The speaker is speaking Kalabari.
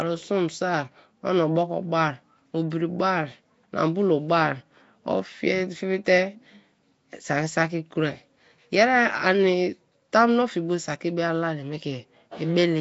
arisun sor, omni oboko ba-e, obori ba-e, nambulo ba-e, ofi fi te saki saki kroai, yeri ani tamuno fi bo saki be alali me ke i bele